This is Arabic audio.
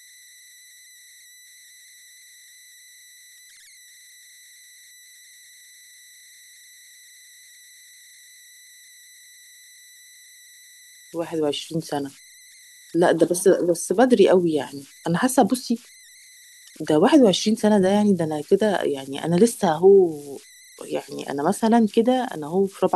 21 سنة لا ده بس بس بدري قوي يعني انا حاسه بصي ده 21 سنة ده يعني ده أنا كده يعني أنا لسه هو يعني أنا مثلا كده أنا هو في رابعة